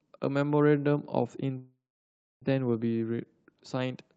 a memorandum of intent will be resigned